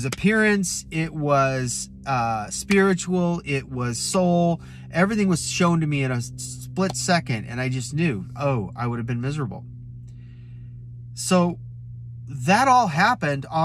appearance. It was, uh, spiritual. It was soul. Everything was shown to me in a split second. And I just knew, oh, I would have been miserable. So that all happened on